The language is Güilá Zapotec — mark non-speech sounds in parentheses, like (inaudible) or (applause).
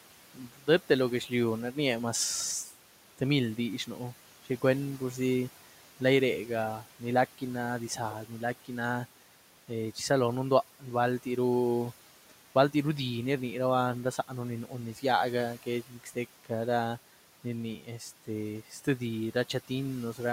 Dïétè lo gaxliú ná rnié maz (hesitation) tïé mil dizh nú, xi cwuen, purzi lairega nílac'gí nah diza, nílac'gí nah eh chizalonú ndua baltiru, baltiru dì ni rníraba, ra zánú ni nú nez gíaga lo que es mixteca, ra ni rníe (hesitation) este ztïé dizh, ra chatinos